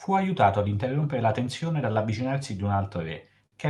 Fu aiutato ad interrompere la tensione dall'avvicinarsi di un altro re, che